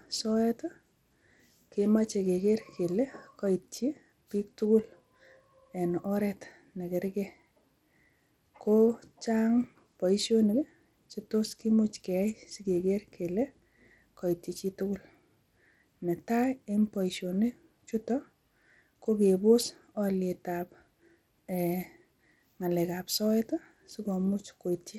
soet komoche keker kole koityi, piik tugul en oret NE kerkee. Ko chang' boisionik, chetos kimuch keyai . Kele koityi chitugul. Netai en boisionik chuto, ko kebos olyet an ng'alek ab soet, sikomuch koityi